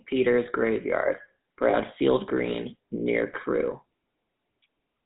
Peters grave yard, Bradfield Green, Near Crewe.